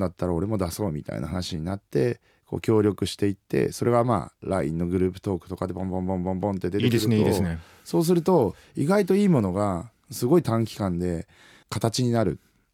だったら俺も出そうみたいな話になってこう協力していってそれがまあ LINE のグループトークとかでボンボンボンボンボンって出てくるといいですねいいですねそうすると意外といいものがすごい短期間で形になる、